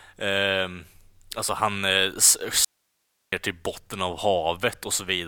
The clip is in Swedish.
Eh, alltså han eh, sänker ner till botten av havet och så vidare